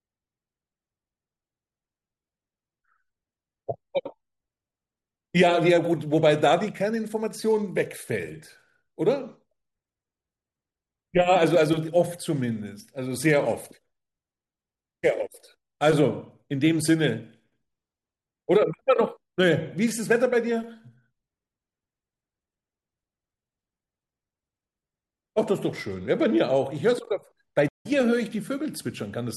ja, ja, gut, wobei da die Kerninformation wegfällt, oder? Ja, also, also oft zumindest. Also sehr oft. Sehr oft. Also, in dem Sinne. Oder immer noch, nee, wie ist das Wetter bei dir? Ach, das ist doch schön. Ja, bei mir auch. Ich höre sogar, bei dir höre ich die Vögel zwitschern, kann das